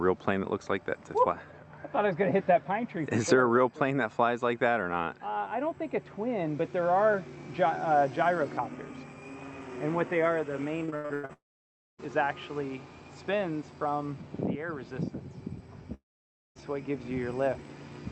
real plane that looks like that to fly? I thought I was going to hit that pine tree. Is there a real plane that flies like that or not? Uh, I don't think a twin, but there are gy uh, gyrocopters. And what they are, the main rotor up is actually spins from the air resistance. what gives you your lift